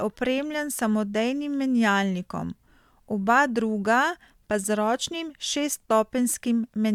opremljen s samodejnim menjalnikom, oba druga pa z ročnim šeststopenjskim